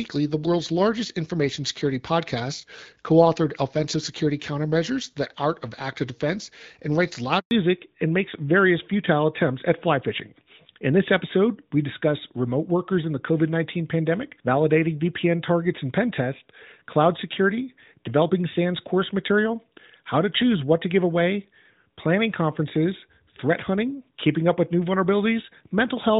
Weekly, the world's largest information security podcast, co authored Offensive Security Countermeasures, The Art of Active Defense, and writes loud music and makes various futile attempts at fly fishing. In this episode, we discuss remote workers in the COVID 19 pandemic, validating VPN targets and pen tests, cloud security, developing SANS course material, how to choose what to give away, planning conferences, threat hunting, keeping up with new vulnerabilities, mental health,